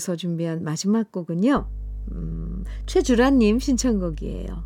준비한 마지막 곡은요. 음, 최주란님 신청곡이에요.